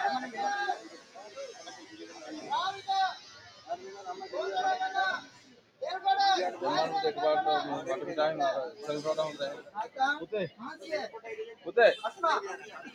දෙන්නත් එකපාරට මට පිටාගෙන අර ඉස්සරහට හොඳ ඇහැ. පුතේ. පුතේ.